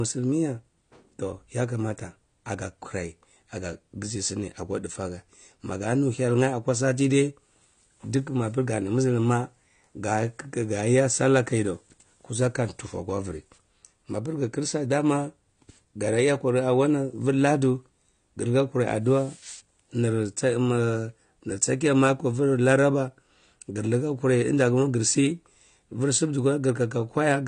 musilmi ya toh yakama ta aga kurai aga ngizi sini akwa difaga maga nu lyelngeh akwa sati dai duk mapir ganir muselim ma, ga gaya sahah ka yidau, kusan ka tufu akwa vir, mapir gi christian dama koraka wanan ah ah vir latu glina kurai adu’a nir nir tsakiyan make vir laraba girliha karai nda girsi vir sudu kuma girkaka kwaya